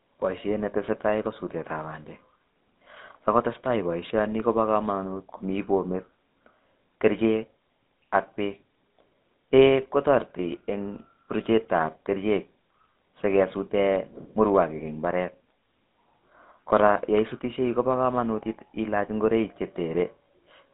Boisiet netesetai ko sutetab bandek sikotestai boisioni kobo kamanut komii pomit kerchek ak beek. Beek kotoreti eng buruchetab kerchek sikesute burwokik eng mbaret kora yo isutisiei kobo kamanut itinye ngoroik cheribe